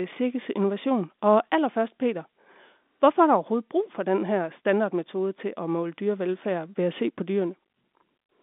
Cirkes Innovation, og allerførst, Peter – Hvorfor er der overhovedet brug for den her standardmetode til at måle dyrevelfærd ved at se på dyrene?